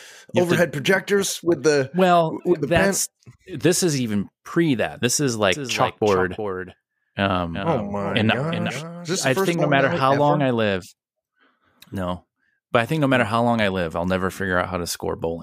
overhead to, projectors with the well. With the that's pen. this is even pre that. This is like chalkboard. Um, oh my and gosh! I think no matter how ever? long I live, no, but I think no matter how long I live, I'll never figure out how to score bowling.